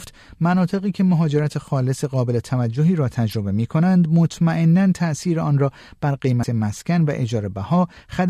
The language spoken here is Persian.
مناطقی که مهاجرت خالص قابل توجهی را تجربه می کنند مطمئنا تاثیر آن را بر قیمت مسکن و اجاره بها